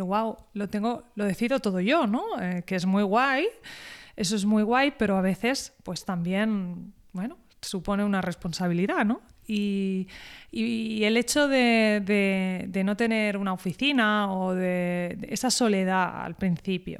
wow, lo tengo, lo decido todo yo, ¿no? Eh, que es muy guay, eso es muy guay, pero a veces, pues también, bueno, supone una responsabilidad, ¿no? Y, el hecho de, no tener una oficina o de, esa soledad al principio.